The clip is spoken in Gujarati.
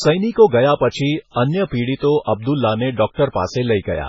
સૈનિકો ગયા પછી, અન્ય પીડિતો અબ્દુલ્લાને ડૉક્ટર પાસે લઈ ગયા.